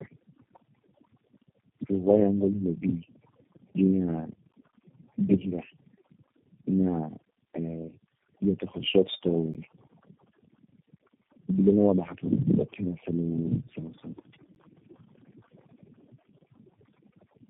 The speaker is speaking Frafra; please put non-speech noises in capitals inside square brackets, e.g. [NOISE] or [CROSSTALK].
So, fu wan nyaŋɛ gulesɛ ba biŋɛ gee nyaa bisera nyaa [HESITATION] yɛta fu short story. Bilam la wan basɛ ti fu tɛra sɛla woo suŋa suŋa.